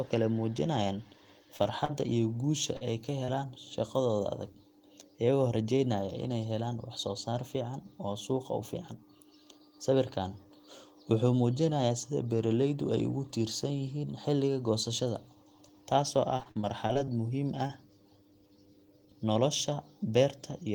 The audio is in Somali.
kale muujinayaan farxadda iyo guusha ay ka helaan shaqadooda adag, iyagoo rajeynaya inay helaan wax-soo-saar fiican oo suuqa u fiican. Sawirkaan wuxuu muujinayaa sida beeralaydu ay ugu tiirsan yihiin xilliga goosashada, taasoo ah marxalad muhiim u ah nolosha beerta iyo